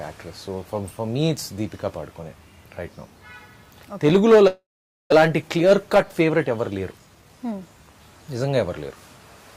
Actress so for for me it's Deepika Padukone right now. తెలుగులో అలాంటి clear cut favourite ఎవరు లేరు hmm. నిజంగా ఎవరు లేరు